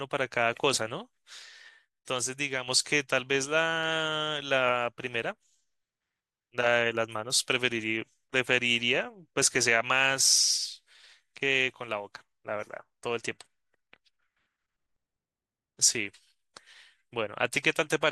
para cada cosa, ¿no? Entonces, digamos que tal vez la, la primera, la de las manos, preferiría, preferiría pues que sea más que con la boca, la verdad, todo el tiempo. Sí. Bueno, ¿a ti qué tal te